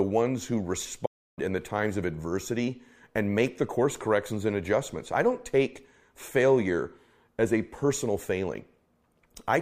ones who respond in the times of adversity and make the course corrections and adjustments. I don't take failure as a personal failing. I